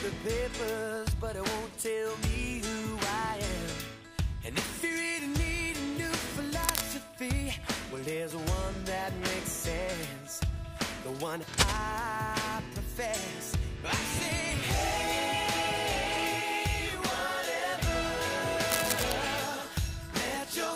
the papers, but it won't tell me who I am. And if you really need a new philosophy, well, there's one that makes sense, the one I profess. I say,